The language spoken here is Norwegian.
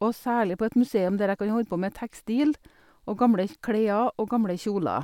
Og særlig på et museum der jeg kan holde på med tekstil og gamle kj klær og gamle kjoler.